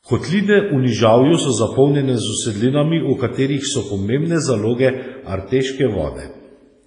Kotline v nižavju so zapolnjene z usedlinami, v katerih so pomembne zaloge arteške vode.